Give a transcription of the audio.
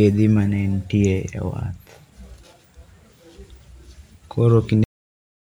yiedhi mani nitie e wath. Koro kinde